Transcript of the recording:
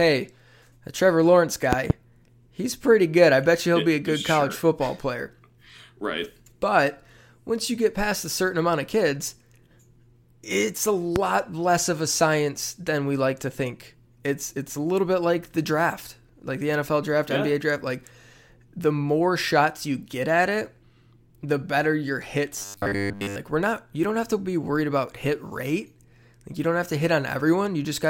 hey, a Trevor Lawrence guy, he's pretty good. I bet you he'll be a good college sure. football player. Right. But once you get past a certain amount of kids, it's a lot less of a science than we like to think. It's it's a little bit like the draft, like the NFL draft, yeah. NBA draft. Like the more shots you get at it, the better your hits are going to be. Like we're not you don't have to be worried about hit rate. Like you don't have to hit on everyone, you just got